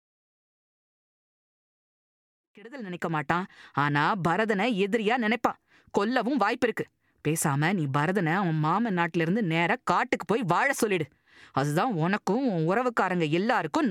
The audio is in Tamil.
ரொம்ப நெருக்கம் அதனால ராமன் லக்ஷ்மணனுக்கு கெடுதல் நினைக்க மாட்டான் ஆனா பரதனை எதிரியா நினைப்பான் கொல்லவும் வாய்ப்பு இருக்கு பேசாம நீ பரதனை அவன் மாமன் நாட்டிலிருந்து நேர காட்டுக்கு போய் வாழ சொல்லிடு அதுதான் உனக்கும் உன் உறவுக்காரங்க எல்லாருக்கும்